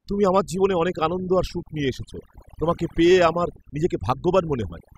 তুমি আমার জীবনে অনেক আনন্দ আর সুখ নিয়ে এসেছ। তোমাকে পেয়ে আমার নিজেকে ভাগ্যবান মনে হয়।